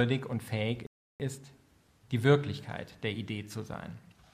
würdig und fähig ist, die Wirklichkeit der Idee zu sein.